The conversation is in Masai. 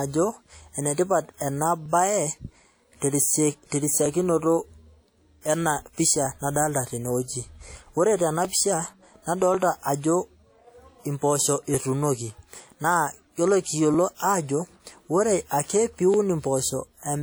ajo enetipat ena bae terisiokinoto ena pisha nadolita teneeji ,ore tena pisha nadolita ajo mpoosho etunoki naa ore kiyiolo ajo ore ake pee iun mposho